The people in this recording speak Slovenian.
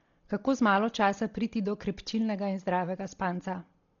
Kako z malo časa priti do krepčilnega in zdravega spanca?